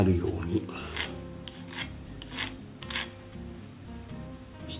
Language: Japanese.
るようにし